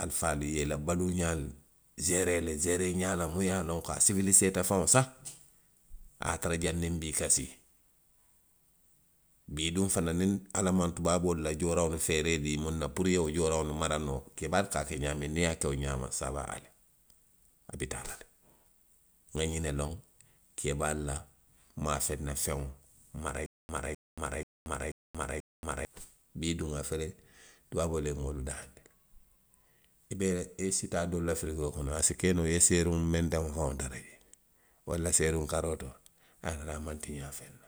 alifaalu ye i la baluuňaalu seeree le seeree ňaa la miŋ ye a loŋ ko a siwiliiseeta faŋ sahi, a ye a tara janniŋ bii ka sii. Bii doo fanaŋ niŋ ala maŋ tubaaboolu la jooraŋolu feeree dii muŋ na puru i ye wo jooraŋolu mara noo keebaalu ka a ke ňaamiŋ, niŋ i ye a ke wo ňaama sa waa alee, a beteyaata le. Nŋa ňiŋ ne loŋ keebaalu la maafeŋ na feŋolu maraňaa bii duŋ a fele. tubaaboolu ye moolu dahaandi le. I be, i si taa doolu la firigoo kono, i si ke noo i ye seruŋ menteŋo faŋo tara jee, walla seruŋ karootoo wo tara a maŋ tiňaa feŋ na.